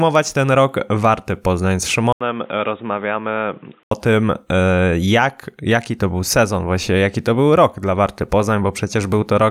podsumować ten rok Warty Poznań. Z Szymonem rozmawiamy o tym, e, jak, jaki to był sezon właśnie, jaki to był rok dla Warty Poznań, bo przecież był to rok